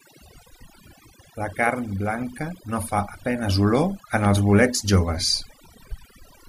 La carn blanca no fa a penes olor en els bolets joves.